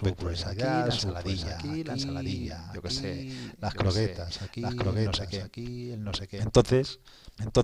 peculiaridad, su pues aquí la ensaladilla, aquí yo qué sé, las croquetas, aquí el no sé qué.